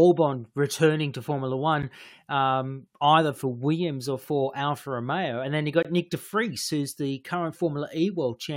Albon returning to Formula One, um, either for Williams or for Alfa Romeo. And then you got Nyck De Vries, who's the current Formula E world